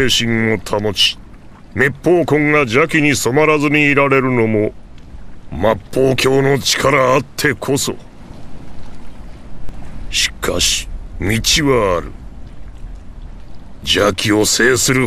神を保ち滅法魂が邪気に染まらずにいられるのも末法教の力あってこそしかし道はある邪気を制する